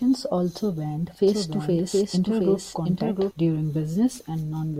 also banned face-to-face intergroup contact during business and